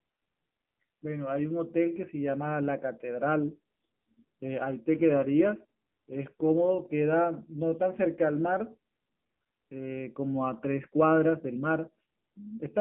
Bueno, hay un hotel que se llama La Catedral, eh, ahí te quedarías, es cómodo, queda no tan cerca al mar eh, como a tres cuadras del mar. Está